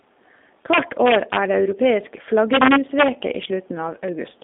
Kvart år er det europeisk flaggermusveke i slutten av august.